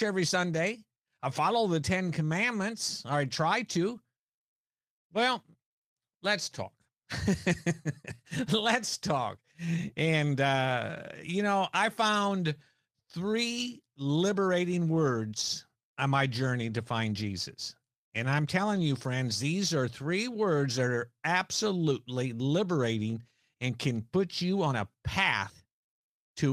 every Sunday. I follow the Ten Commandments, or I try to. Well, let's talk. let's talk. And, uh, you know, I found three liberating words on uh, my journey to find Jesus. And I'm telling you, friends, these are three words that are absolutely liberating and can put you on a path to